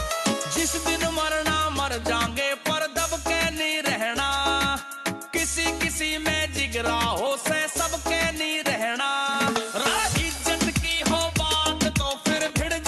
किस दिन मरना मर जाएंगे पर दब के नहीं रहना किसी किसी में जिगरा हो से